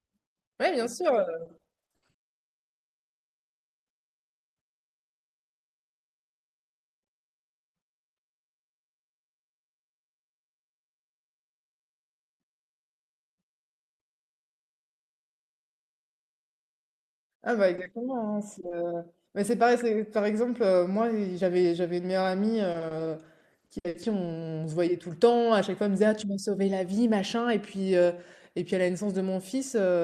Ouais, bien sûr, Ah bah exactement, hein, c'est, euh, Mais c'est pareil, c'est- par exemple, euh, moi j'avais j'avais une meilleure amie euh, qui, à qui on, se voyait tout le temps, à chaque fois elle me disait Ah, tu m'as sauvé la vie, machin, et puis, euh, et puis à la naissance de mon fils,